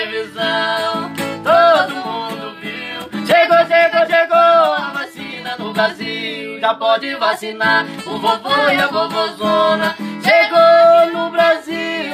televisão, todo mundo viu. Chegou, chegou, chegou a vacina no Brasil. Já pode vacinar o vovô e a vovôzinha